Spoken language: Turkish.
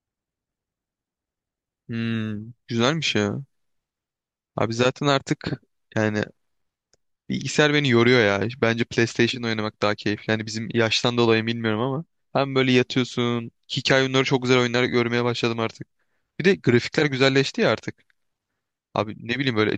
Hmm. Güzelmiş ya. Abi zaten artık yani bilgisayar beni yoruyor ya. Bence PlayStation oynamak daha keyifli. Yani bizim yaştan dolayı mı bilmiyorum ama. Hem böyle yatıyorsun. Hikaye oyunları çok güzel oyunlar görmeye başladım artık. Bir de grafikler güzelleşti ya artık. Abi ne bileyim böyle